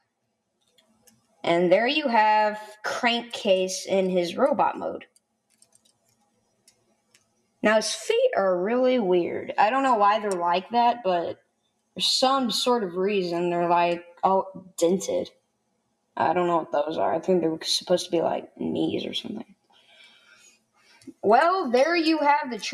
And there you have Crankcase in his robot mode. Now his feet are really weird. I don't know why they're like that, but for some sort of reason they're like all dented. I don't know what those are. I think they are supposed to be like knees or something. Well, there you have the